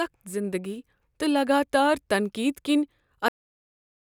سخٕت زندگی تہٕ لگاتار تنقیٖد كِنۍ